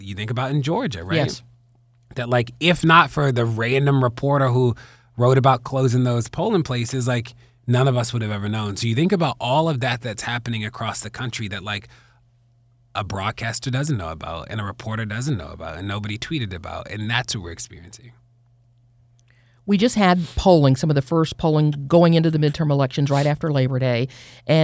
you think about in Georgia, right? Yes. That like, if not for the random reporter who wrote about closing those polling places, like none of us would have ever known. So you think about all of that that's happening across the country that like a broadcaster doesn't know about and a reporter doesn't know about and nobody tweeted about. And that's what we're experiencing. We just had polling, some of the first polling going into the midterm elections right after Labor Day. And